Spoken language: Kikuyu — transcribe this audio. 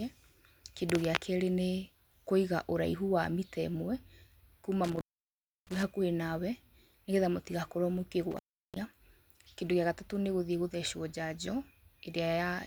. Kĩndũ gĩa kerĩ nĩ kũiga ũraihu wa mita ĩmwe, kuma wĩhakuhĩ nawe. Nĩgetha mũtigakorwo mũkĩgwatania. Kĩndũ gĩa gatatũ nĩ gũthiĩ gũthecwo njanjo, ĩrĩa